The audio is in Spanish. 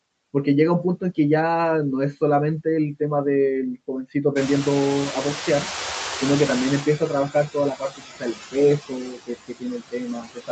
Porque llega un punto en que ya no es solamente el tema del jovencito aprendiendo a boxear, sino que también empieza a trabajar toda la parte, quizá el peso que, que tiene el tema, empieza a ver